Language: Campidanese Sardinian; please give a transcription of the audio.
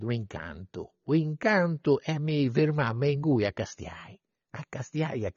u' incantu, u' incantu e mi firmau inguni a castiai, a castiai, a